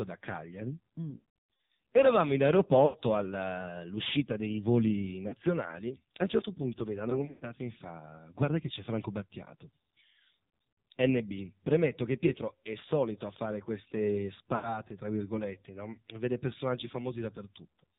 da Cagliari. Mm. Eravamo in aeroporto all'uscita dei voli nazionali. A un certo punto mi dà una gomitata e mi fa: Guarda che c'è Franco Battiato. NB, premetto che Pietro è solito a fare queste sparate, tra virgolette, no? vede personaggi famosi dappertutto.